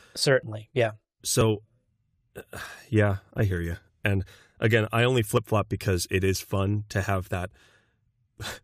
Certainly. Yeah. So, yeah, I hear you. And again, I only flip flop because it is fun to have that